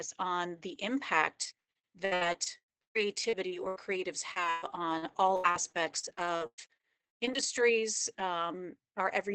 on the impact that creativity or creatives have on all aspects of industries um, our everyday